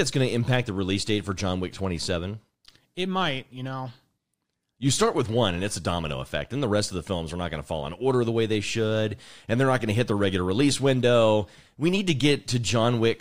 that's going to impact the release date for John Wick 27? It might, you know. You start with one, and it's a domino effect. And the rest of the films are not going to fall in order the way they should, and they're not going to hit the regular release window. We need to get to John Wick